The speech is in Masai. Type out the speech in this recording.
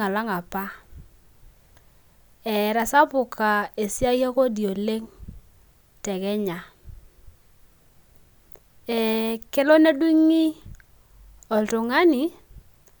apa , etasapuka esiai ekodi oleng' tekenya, kelo nedung'i oltung'ani